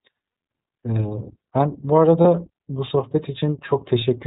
Ee, ben bu arada bu sohbet için çok teşekkür